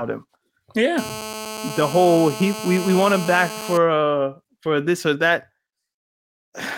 him. Yeah. The whole he we, we want him back for uh for this or that.